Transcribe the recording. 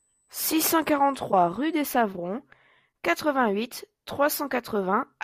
six cent cinquante-trois rue des Savrons, quatre-vingt-huit, trois cent quatre-vingts,